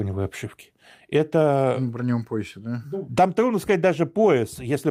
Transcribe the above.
броневой обшивки. Это... На ну, броневом поясе, да? Ну, там трудно сказать даже пояс. Если